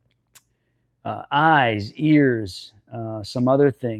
uh, eyes, ears, uh, some other